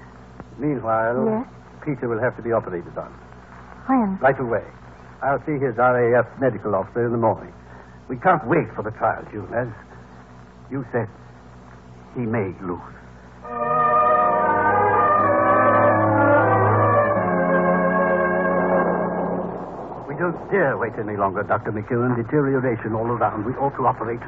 Meanwhile, yes? Peter will have to be operated on. When? Right away. I'll see his RAF medical officer in the morning. We can't wait for the trial, June, as you said he made loose. We don't dare wait any longer, Dr. McEwen. Deterioration all around. We ought to operate